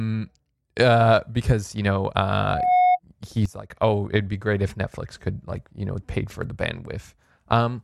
uh, because, you know, uh, he's like, oh, it'd be great if Netflix could, like, you know, paid for the bandwidth um,